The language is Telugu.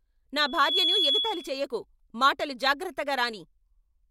నా భార్యను ఎగతాళి చేయకు! మాటలు జాగ్రత్తగా రానీయ్!